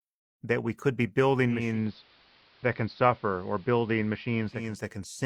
that we could be building machines that can suffer or building machines that can